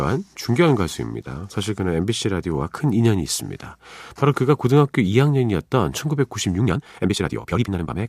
중견 가수입니다. 사실 그는 MBC 라디오와 큰 인연이 있습니다. 바로 그가 고등학교 2학년이었던 1996년 MBC 라디오 별이 빛나는 밤의